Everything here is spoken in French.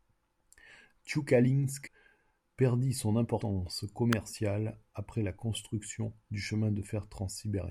Tioukalinsk perdit son importance commerciale après la construction du chemin de fer Transsibérien.